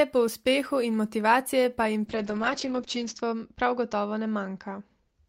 po uspehu in motivacije pa jim pred domačim občinstvom prav gotovo ne manjka.